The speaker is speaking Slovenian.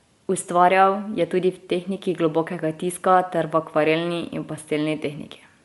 Ustvarjal je tudi v tehniki globokega tiska ter v akvarelni in pastelni tehniki.